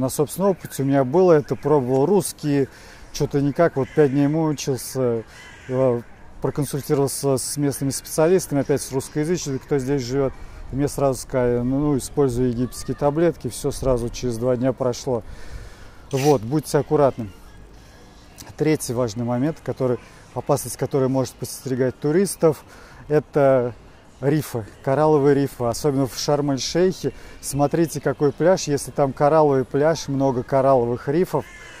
на собственном опыте. У меня было это, пробовал русские, что-то никак. Вот пять дней мучился, э, проконсультировался с местными специалистами, опять с русскоязычными, кто здесь живет. И мне сразу сказали, ну, ну используя египетские таблетки, все сразу через два дня прошло. Вот, будьте аккуратны. Третий важный момент, который, опасность которой может постерегать туристов, это рифы, коралловые рифы, особенно в Шарм-эль-Шейхе. Смотрите, какой пляж, если там коралловый пляж, много коралловых рифов –